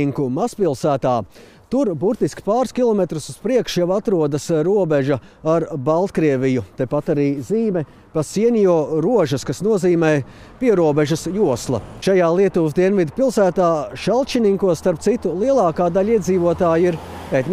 mazpilsētā. Tur burtiski pāris kilometrus uz priekšu jau atrodas robeža ar Baltkrieviju. Tepat arī zīme pasienio rožas, kas nozīmē pierobežas josla. Šajā Lietuvas dienvidu pilsētā Šalčininkos, starp citu, lielākā daļa iedzīvotāji ir